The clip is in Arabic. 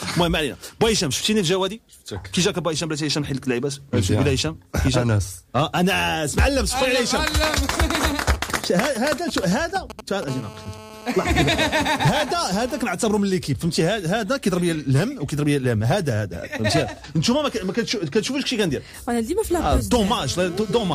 المهم علينا با هشام شفتيني في جوادي كي جاك با هشام بلاتي هشام حيد لك اللعيبات بلا هشام انس اه انس معلم صفي أيوة، على هشام هذا هذا هذا هذا هذا كنعتبره من ليكيب فهمتي هذا كيضرب لي الهم وكيضرب لي الهم هذا هذا فهمتي نتوما ما كتشوفوش كشي كندير انا ديما في لاباج دوماج دوماج